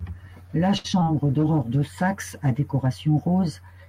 La chambre d'Aurore de Saxe, à décoration rose,